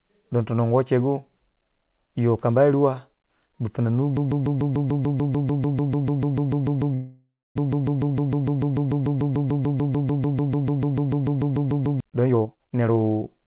don tono nwo chegu yo kama yirwa bu pina bongo donyoh neru